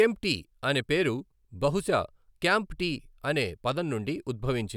కెంప్టీ అనే పేరు బహుశా 'క్యాంప్ టీ' అనే పదం నుండి ఉద్భవించింది